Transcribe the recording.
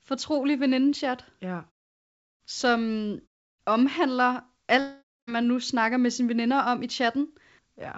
fortrolig venindechat, ja. som omhandler alt, man nu snakker med sine veninder om i chatten. Ja,